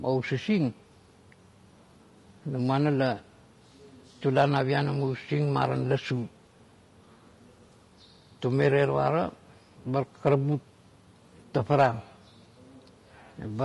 o usising moana la tula na pinanim o usising lossu tume bar karabut tafarang eba